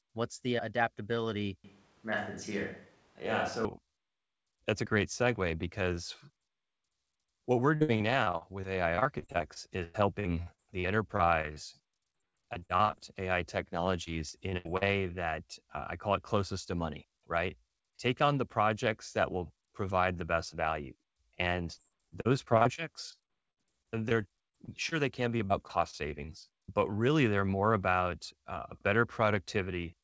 what's the adaptability methods here. Yeah. So that's a great segue because what we're doing now with AI architects is helping the enterprise adopt AI technologies in a way that uh, I call it closest to money, right? Take on the projects that will provide the best value. And those projects, they're sure they can be about cost savings, but really they're more about uh, better productivity